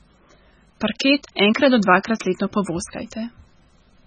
Parket enkrat do dvakrat letno povoskajte.